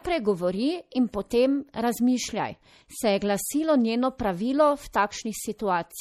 Najprej govori in potem razmišljaj, se je glasilo njeno pravilo v takšnih situacijah.